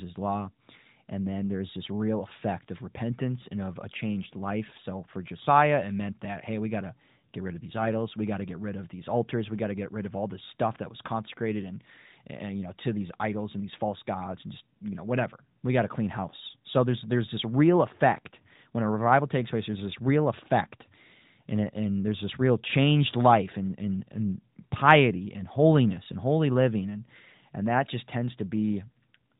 his law and then there's this real effect of repentance and of a changed life. So for Josiah, it meant that, hey, we got to get rid of these idols. We got to get rid of these altars. We got to get rid of all this stuff that was consecrated and, and, you know, to these idols and these false gods and just, you know, whatever. We got to clean house. So there's, there's this real effect. When a revival takes place, there's this real effect and, and there's this real changed life and, and, and piety and holiness and holy living. And, and that just tends to be